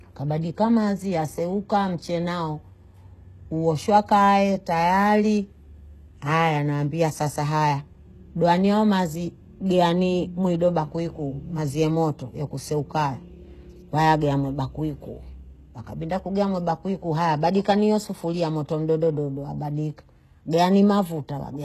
Kabadika mazi ya sewu kaa mche nao, uwoshua kaa, tayali. Haya, anayambia sasa haya. Dwania o mazi giani muido bakuiku, mazi ye moto, yuko sewu kaa. Waya giani mbakuiku. Wakabinda kugia mbakuiku. Haya, abadika niyo sufuli ya moto mdodo dodo abadika. Giani mavuta, wagea